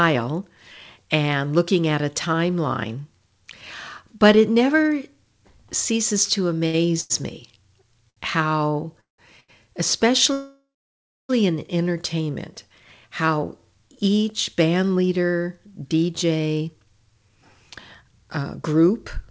aisle and looking at a timeline, but it never ceases to amaze me how, especially in entertainment, how each band leader, DJ, uh, group